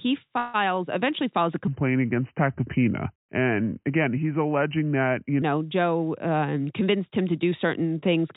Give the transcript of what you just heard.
he files, eventually files a complaint against Tacopina, And again, he's alleging that, you know, Joe um, convinced him to do certain things to